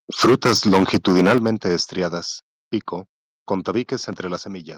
Frutas longitudinalmente estriadas, pico, con tabiques entre las semillas.